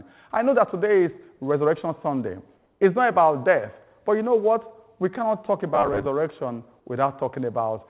I know that today is Resurrection Sunday. It's not about death, but you know what? We cannot talk about resurrection without talking about